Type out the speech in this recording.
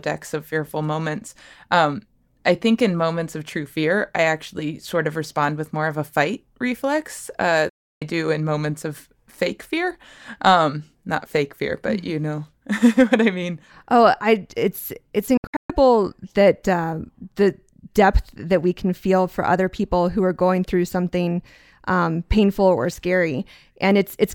of fearful moments, um, I think in moments of true fear, I actually sort of respond with more of a fight reflex uh, do in moments of fake fear. Um, not fake fear, but mm-hmm. you know what I mean. Oh, I it's it's incredible that uh, the depth that we can feel for other people who are going through something um, painful or scary, and it's it's